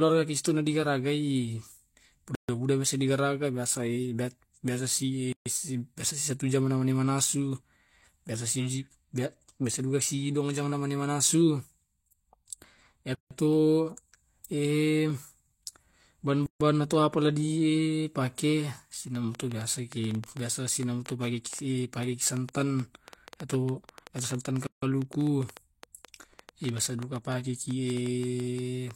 keluargaki situ na digaragai mudami di garagga biasai, bat biasai biasa satu jam dimanasu, biasa si ji bi biasa juga si duang jang simanasu. Yatu ban ban ato apa la di e pake, aga senna tu biasaki pake sinantu pakeki santan ato ato santan kaluku. biasa duka pagi ki e